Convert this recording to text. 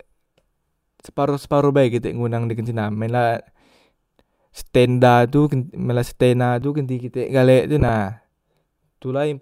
separoh- separoh bae kite ngundang di kensina, men la stenda tu kenti kite galek tu nah itula yang